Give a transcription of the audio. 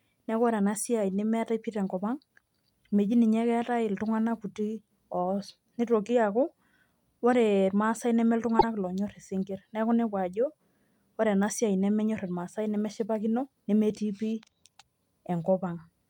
Neeku ore enasiai nemeetae pi tenkop ang, meji ninye keetae iltung'anak otii oas. Nitoki aku, ore irmaasai neme iltung'anak lonyor isinkirr. Neeku inepu ajo, ore enasiai nemenyor irmaasai, nemeshipakino, nemetii pi enkop ang'.